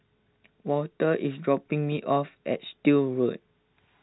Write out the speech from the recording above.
Walter is dropping me off at Still Road